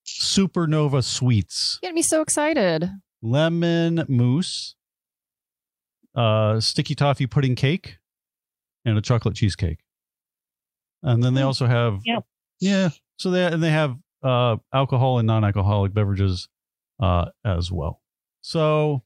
Supernova sweets. Get me so excited lemon mousse, uh, sticky toffee pudding cake, and a chocolate cheesecake. And then they mm. also have yeah, yeah so they and they have uh, alcohol and non-alcoholic beverages uh, as well. So